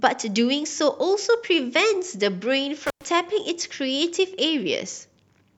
but doing so also prevents the brain from tapping its creative areas